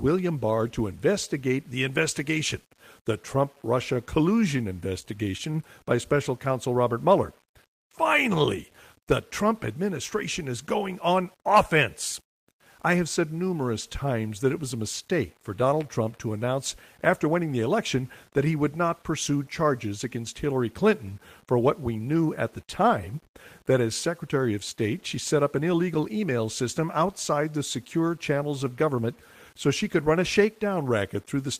William Barr to investigate the investigation, the Trump Russia collusion investigation by special counsel Robert Mueller. Finally, the Trump administration is going on offense. I have said numerous times that it was a mistake for Donald Trump to announce after winning the election that he would not pursue charges against Hillary Clinton for what we knew at the time that as Secretary of State, she set up an illegal email system outside the secure channels of government so she could run a shakedown racket through the